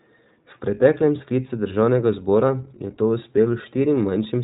V preteklem sklicu državnega zbora je to uspelo štirim manjšim